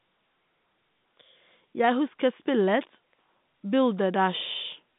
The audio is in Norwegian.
- Jeg husker spillet "Bulderdash".